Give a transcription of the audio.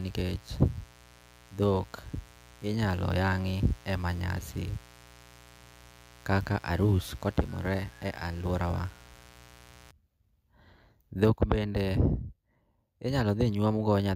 ni kech dhok inyalo yangi' e manyasi, kaka arus kotimore e aluorawa, thok bende inyalo thi nyuomgo